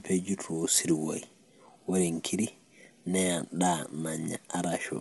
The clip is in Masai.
nepeji tosiruai. Ore inkiri naa endaa nanya arashu